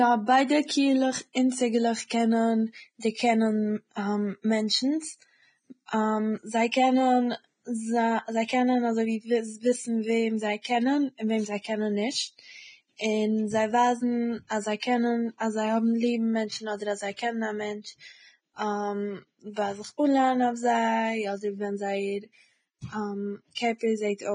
ביידע קוה'לעך און ציגעלעך קענען דערקענען מענטשען'ס, זיי קענען זיי זיי קענען אזוי ווי וויסן ווער וועם זיי קענען און וועם זיי קענען נישט, און זיי ווייזן אז זיי קענען אז זיי האבן ליב מענטשען אדער זיי קענען א מענטש ביי זיך אנלאנען אויף זיי אדער ווען זיי קערפער זעהט